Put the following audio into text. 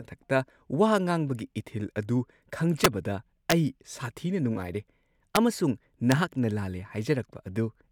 ꯃꯊꯛꯇ ꯋꯥ ꯉꯥꯡꯕꯒꯤ ꯏꯊꯤꯜ ꯑꯗꯨ ꯈꯪꯖꯕꯗ ꯑꯩ ꯁꯥꯊꯤꯅ ꯅꯨꯡꯉꯥꯏꯔꯦ ꯑꯃꯁꯨꯡ ꯅꯍꯥꯛꯅ ꯂꯥꯜꯂꯦ ꯍꯥꯏꯖꯔꯛꯄ ꯑꯗꯨ